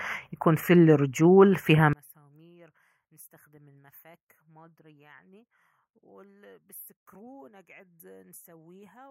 يكون في الرجول فيها مسامير نستخدم المفك ما ادري يعني وبسكرو نقعد نسويها